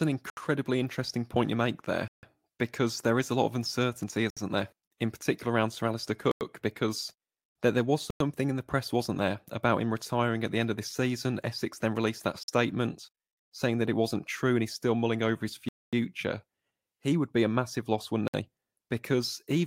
an incredibly interesting point you make there, because there is a lot of uncertainty, isn't there? In particular around Sir Alastair Cook, because that there was something in the press, wasn't there, about him retiring at the end of this season. Essex then released that statement saying that it wasn't true and he's still mulling over his future. He would be a massive loss, wouldn't he? Because